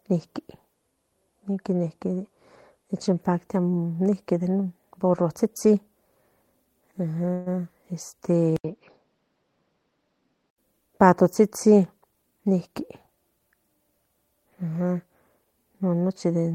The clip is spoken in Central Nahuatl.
nechecpactia ninki de non burrotsitsin este patotsitsin ninqui non nochi den